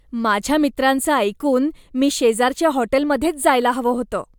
माझ्या मित्रांचं ऐकून मी शेजारच्या हॉटेलमध्येच जायला हवं होतं.